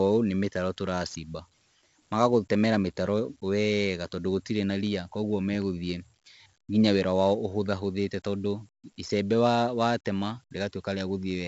ũũ nĩ mĩtaro tũracimba, magagũtemera mĩtaro wega tondũ gũtirĩ na riya. Koguo megũthiĩ nginya wĩra wao ũhũthahũthĩte tondũ icembe watema rĩratuĩka rĩagũthiĩ